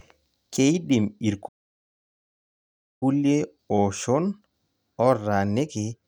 Keidim irkulie oshoon otaaniki